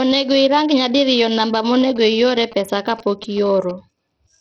onego irang nyadirio namba monego iore pesa kapok ioro